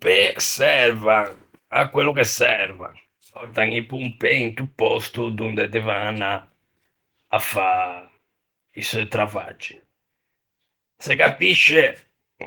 servan à quello che servan: portâ i pompê into pòsto donde devan anâ à fâ i seu travaggi. Se capisce